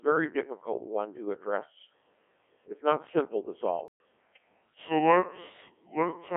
very difficult one to address. It's not simple to solve. So let's let's